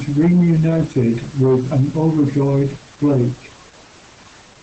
is reunited with an overjoyed Blake.